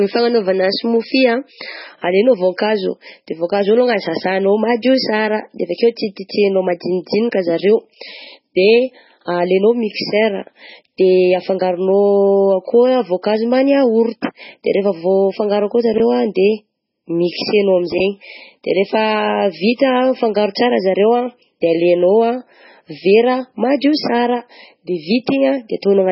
Ny fananaovana smoothie ah, alainao voankazo de voankazo io longany sasanao madio sara, de avy akeo tititehinao majinijinika zareo, de alainao mixer de afangaronao ao koà voankazo mban'ny yaôrta, de rehefa voafanaro ao koa zareo ah, de mixenao amizegny, de rehefa vita mifangaro tsara zareo ah, de aleinao ah vera madio sara de vita igny, de ataonao